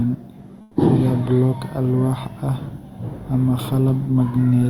sida blok alwaax ah ama qalab magnet